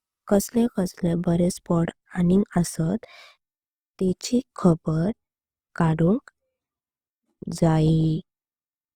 कसले। कसले बरे स्पॉट्स असत जाल्या तेची खबर काढुंक जयी।